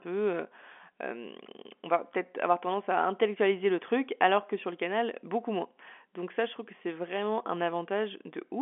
peu... Euh, euh, on va peut-être avoir tendance à intellectualiser le truc, alors que sur le canal, beaucoup moins. Donc ça, je trouve que c'est vraiment un avantage de